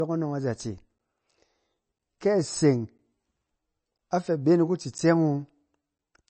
yɔkɔnɔng a zatse, kɛ aseng afɛ abe ni kutsitsɛng wu